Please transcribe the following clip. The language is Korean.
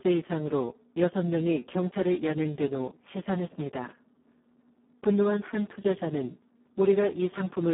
이상으로 6명이 경찰에 연행된 후 해산했습니다. 분노한 한 투자자는 우리가 이 상품을